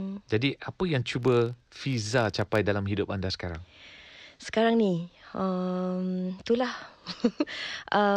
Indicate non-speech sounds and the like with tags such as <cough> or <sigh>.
Jadi apa yang cuba Fiza capai dalam hidup anda sekarang? Sekarang ni, um, itulah. <laughs>